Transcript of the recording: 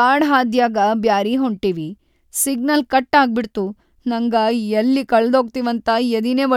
ಕಾಡಹಾದ್ಯಾಗ ಬ್ಯಾರೆ ಹೊಂಟಿವಿ, signal cut ಆಗ್ಬಿಡ್ತು ನಂಗ ಯಲ್ಲಿ ಕಳದೋಗ್ತಿವಂತ ಯದಿನೇ